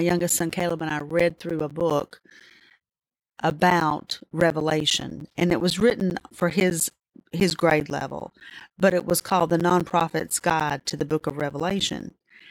youngest son Caleb and I read through a book about Revelation, and it was written for his his grade level, but it was called The Non-Prophet's Guide to the Book of Revelation.